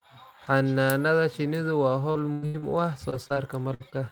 Xannaanada shinnidu waa hawl muhiim u ah soosaarka malabka.